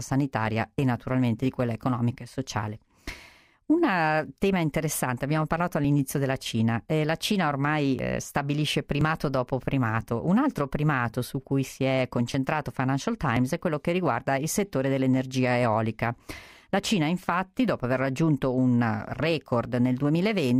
eh, sanitaria e naturalmente di quella economica e sociale. Un tema interessante, abbiamo parlato all'inizio della Cina. Eh, la Cina ormai eh, stabilisce primato dopo primato. Un altro primato su cui si è concentrato Financial Times è quello che riguarda il settore dell'energia eolica. La Cina infatti, dopo aver raggiunto un record nel 2020